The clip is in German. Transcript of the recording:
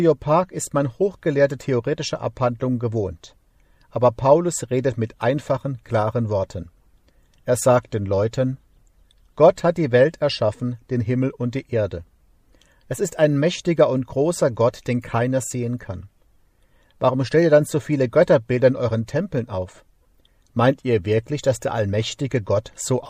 Areopag ist man hochgelehrte theoretische Abhandlungen gewohnt, aber Paulus redet mit einfachen, klaren Worten. Er sagt den Leuten, Gott hat die Welt erschaffen, den Himmel und die Erde. Es ist ein mächtiger und großer Gott, den keiner sehen kann. Warum stellt ihr dann so viele Götterbilder in euren Tempeln auf? Meint ihr wirklich, dass der allmächtige Gott so